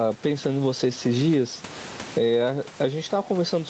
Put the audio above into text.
pensando em você esses dias. É, a, a gente estava conversando